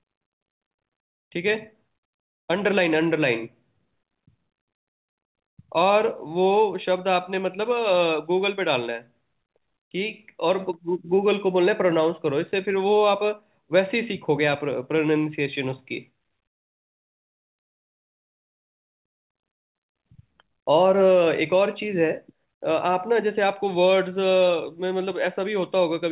ठीक है underline underline और वो शब्द आपने मतलब गूगल पे डालना है कि और गूगल को बोलना है प्रोनाउंस करो इससे फिर वो आप वैसे ही सीखोगे आप प्रोनाउंसिएशन उसकी और अ, एक और चीज़ है अ, आप ना जैसे आपको वर्ड्स में मतलब ऐसा भी होता होगा